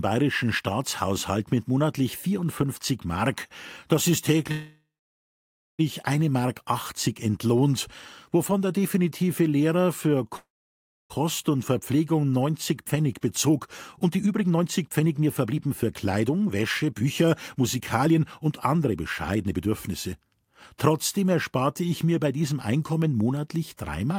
bayerischen Staatshaushalt mit monatlich 54 Mark, das ist täglich eine Mark 80 entlohnt, wovon der definitive Lehrer für Kost und Verpflegung 90 Pfennig bezog und die übrigen 90 Pfennig mir verblieben für Kleidung, Wäsche, Bücher, Musikalien und andere bescheidene Bedürfnisse. Trotzdem ersparte ich mir bei diesem Einkommen monatlich drei